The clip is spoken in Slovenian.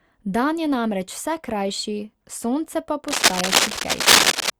Dan je namreč vse krajši, sonce pa postaja šibkejše.